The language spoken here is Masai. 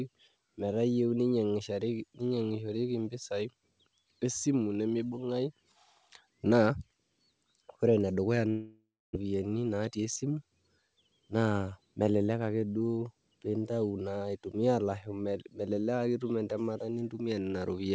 metayieu nenyiangishore empisai, esimu nemebunganyu na ore ene dukuya ropiani nati esimu na melelek ake duo intayu aitumia ashu, melelek ake itum entemata nintumia nena ropiani